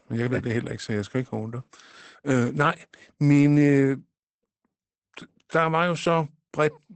men jeg ved ja. det heller ikke, så jeg skal ikke håne dig. Øh, nej, men øh, der var jo så bred,